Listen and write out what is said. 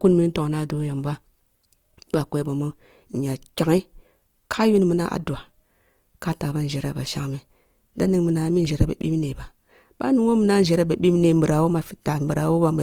kun mun ntongu ah do boh akwa bamu nya kyanghe ka yuni minam ah dua ka ta bam njere ba shangme da ning minam ah njere ba bibne ba ъah ningho minan ah njere ba ъibne nbira woh mafita nbira woh bamu